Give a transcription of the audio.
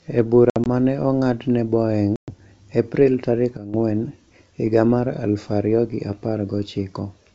Ebura ma ne ong'adne Boeing, April tarik ang`wen, higa mar aluf ariyo ga apar gochiko